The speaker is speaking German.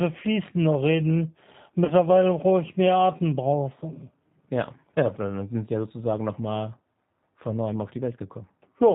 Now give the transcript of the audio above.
fließend noch reden. Mittlerweile brauche ich mehr Atempausen. Ja. Ja, dann sind sie ja sozusagen nochmal von neuem auf die Welt gekommen. Ja.